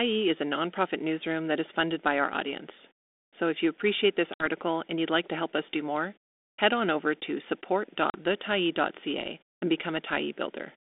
Tyee is a nonprofit newsroom that is funded by our audience. So if you appreciate this article and you'd like to help us do more, head on over to support.thetyee.ca and become a Tyee builder.